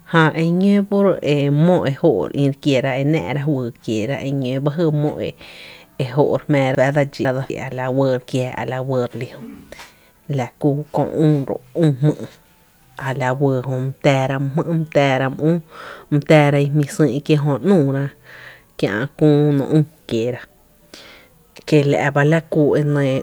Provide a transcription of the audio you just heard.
Jää eñǿǿ bo ro’ e mó e jóó’ re ï’ re kierae náá’ra fyy kieera, e ñǿǿ ba jy mó ejóó’ re jmⱥⱥra la fá la dxi la wee re lí ejö la kú köö üü ro’, üü jmý’ a la wee jö my tⱥⱥra mý jmý’, mý üü, my tⱥⱥra i jmí xÿÿ’ kie jö my nüüra kiä’ küü ‘un üü kieera, kiela’ ba la kú